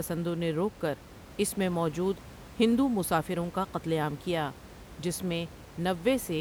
پسندوں نے روک کر اس میں موجود ہندو مسافروں کا قتل عام کیا جس میں نوے سے